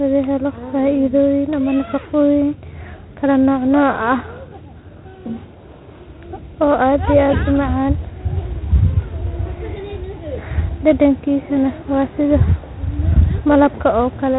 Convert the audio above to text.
laga helo faidoyin ama nafaqoyin kala noc noc aah oo aad iyo aad uu macan dhadhankisana waa sidaa malabka okalee